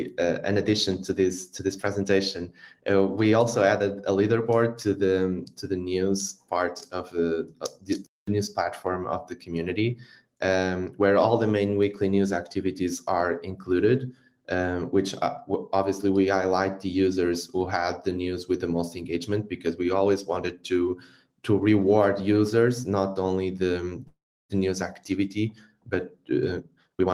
uh, an addition to this to this presentation, uh, we also added a leaderboard to the to the news part of the news platform of the community, um, where all the main weekly news activities are included. Um, which uh, obviously we highlight the users who had the news with the most engagement because we always wanted to to reward users not only the the news activity but uh, we